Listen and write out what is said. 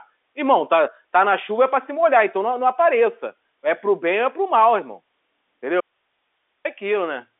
Irmão, tá, tá na chuva é pra se molhar, então não, não apareça. É pro bem ou é pro mal, irmão. Entendeu? aquilo, né?